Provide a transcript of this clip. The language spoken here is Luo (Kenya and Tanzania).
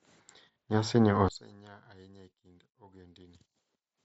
Nyasini osenyaa ahinya e kind ogendini.